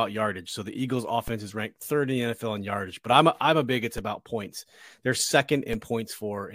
about yardage. So the Eagles offense is ranked third in the NFL in yardage, but I'm a, I'm a big it's about points. They're second in points for